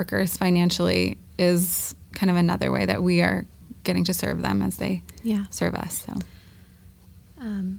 workers financially is kind of another way that we are getting to serve them as they yeah. serve us. So. Um,